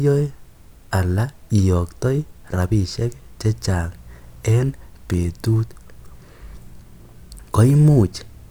iyae alaak iyaktoi rapisheek che chaang en betut koimuuch